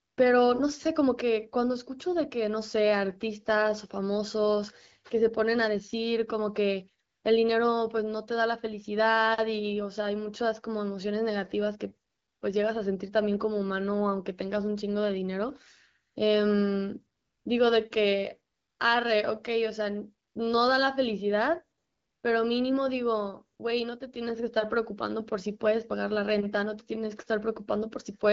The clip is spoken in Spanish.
pero no sé, como que cuando escucho de que, no sé, artistas o famosos que se ponen a decir como que el dinero pues no te da la felicidad y, o sea, hay muchas como emociones negativas que pues llegas a sentir también como humano aunque tengas un chingo de dinero. Em, digo de que, arre, ok, o sea, no da la felicidad, pero mínimo digo, güey, no te tienes que estar preocupando por si puedes pagar la renta, no te tienes que estar preocupando por si puedes